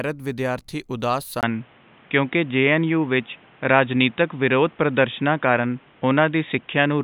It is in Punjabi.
ਵਿਦਿਆਰਥੀ ਉਦਾਸ ਸਨ ਕਿਉਂਕਿ ਜੇ.ਐੱਨ.ਯੂ. ਵਿੱਚ ਰਾਜਨੀਤਕ ਵਿਰੋਧ ਪ੍ਰਦਰਸ਼ਨਾਂ ਕਾਰਨ ਉਨ੍ਹਾਂ ਦੀ ਸਿੱਖਿਆ ਨੂੰ